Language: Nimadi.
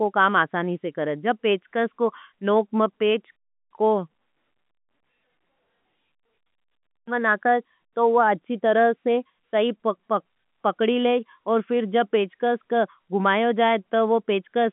को काम आसानी से करें। जब पेजकस को नोक में पेज को नाखाई, तो वो अच्छी तरह से सही पकड़ी लेग। अगर